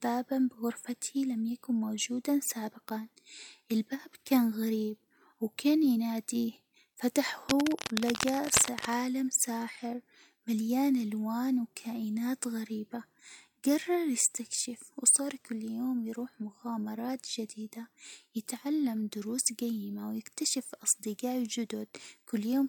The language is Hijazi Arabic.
بابًا بغرفته لم يكن موجودًا سابقًا، الباب كان غريب وكان يناديه، فتحه لقى عالم ساحر مليان ألوان وكائنات غريبة، جرر يستكشف وصار كل يوم يروح مغامرات جديدة، يتعلم دروس جيمة ويكتشف أصدقاء جدد، وكل يوم